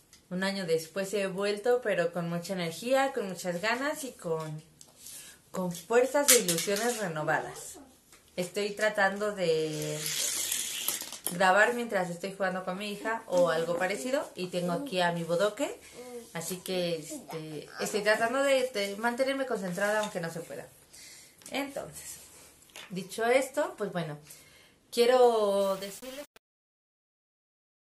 Un año después he vuelto, pero con mucha energía, con muchas ganas y con, con fuerzas e ilusiones renovadas. Estoy tratando de grabar mientras estoy jugando con mi hija o algo parecido y tengo aquí a mi bodoque. Así que este, estoy tratando de mantenerme concentrada aunque no se pueda. Entonces, dicho esto, pues bueno, quiero decirles por qué lo dejé, por qué lo dejé